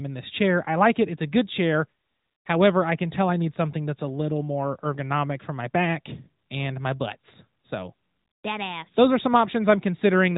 in this chair. I like it. It's a good chair. However, I can tell I need something that's a little more ergonomic for my back and my butts. So, dead ass. Those are some options I'm considering. The